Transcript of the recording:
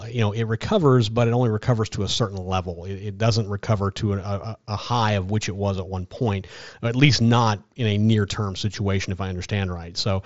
you know, it recovers, but it only recovers to a certain level. It, it doesn't recover to an, a, a high of which it was at one point, at least not in a near term situation, if I understand right. So